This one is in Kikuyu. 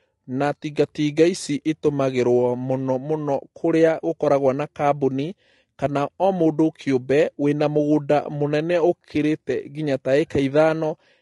na tingatinga ici itũmagĩrwo mũno mũno kũrĩa gũkoragwo na kambũni, kana o mũndũ kĩũmbe wĩna mũgũnda mũnene ũkĩrĩte nginya ta ĩka ithano,